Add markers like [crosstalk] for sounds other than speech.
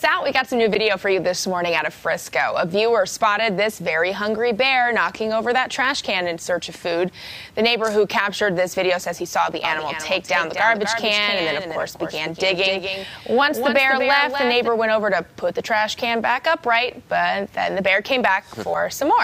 out, we got some new video for you this morning out of Frisco. A viewer spotted this very hungry bear knocking over that trash can in search of food. The neighbor who captured this video says he saw the animal take down the garbage can and then, of course, began digging. Once the bear left, the neighbor went over to put the trash can back upright, but then the bear came back [laughs] for some